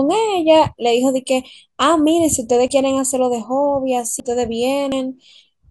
ella, le dijo de que, ah, miren, si ustedes quieren hacerlo de hobby, así, ustedes vienen